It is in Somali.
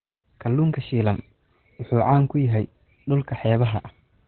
Kalluunka shiilan wuxuu caan ku yahay dhulka xeebaha ah.